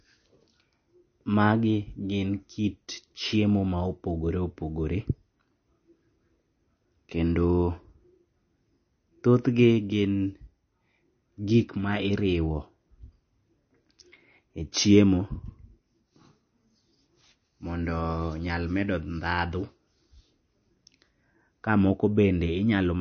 Magi gin kit chiemo maopogore opogore, kendo thothgi gin gikma iriwo e chiemo mondo onyal medo ndadho kamoko bende inyalo